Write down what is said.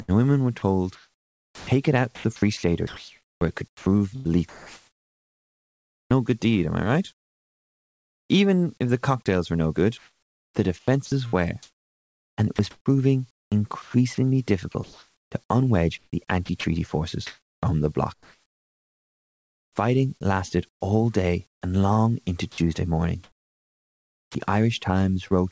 and the women were told to take it out to the Free Staters where it could prove lethal. No good deed, am I right? Even if the cocktails were no good, the defenses were, and it was proving increasingly difficult to unwedge the anti treaty forces from the block. Fighting lasted all day and long into Tuesday morning. The Irish Times wrote